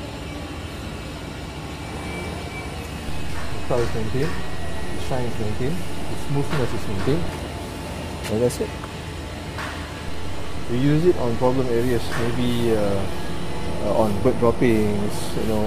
The color is maintained, the shine is maintained, the smoothness is maintained, and that's it. We use it on problem areas, maybe uh, uh, on bird droppings, you know,